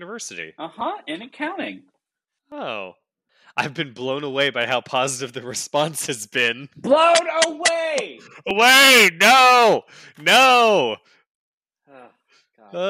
University. Uh huh, in accounting. Oh. I've been blown away by how positive the response has been. Blown away! away! No! No! Ah, God.